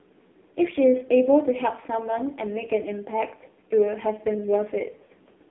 if she is able to help someone and make an impact it would have been worth it